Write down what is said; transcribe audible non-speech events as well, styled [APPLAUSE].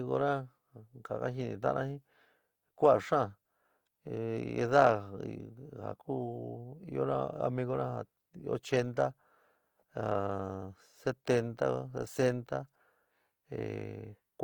amigoná ja ka jɨni ta'ána jɨn ku'á xaán in edaá ja ja ku ɨóna amigona ja ochenta ja setenta ja sesenta [HESITATION]